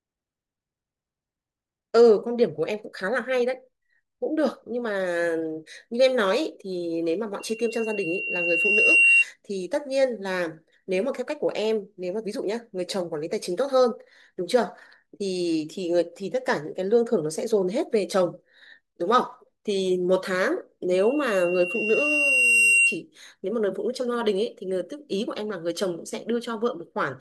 ừ quan điểm của em cũng khá là hay đấy cũng được nhưng mà như em nói ý, thì nếu mà bọn chi tiêu trong gia đình ý, là người phụ nữ thì tất nhiên là nếu mà theo cách của em nếu mà ví dụ nhá người chồng quản lý tài chính tốt hơn đúng chưa thì thì người thì tất cả những cái lương thưởng nó sẽ dồn hết về chồng đúng không thì một tháng nếu mà người phụ nữ chỉ nếu mà người phụ nữ trong gia đình ấy thì người tức ý của em là người chồng cũng sẽ đưa cho vợ một khoản